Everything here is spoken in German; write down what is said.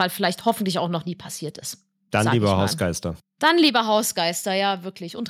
vielleicht hoffentlich auch noch nie passiert ist. Dann lieber Hausgeister. Dann lieber Hausgeister, ja, wirklich. Und